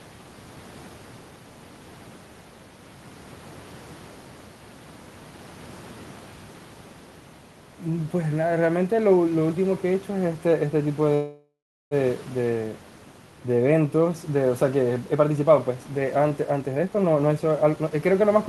Mm, Pues nada, realmente lo, lo último que he hecho es este, este tipo de, de- de eventos, de, o sea, que he, he participado, pues, de antes, antes de esto, no, no eso, no, eh, creo que lo más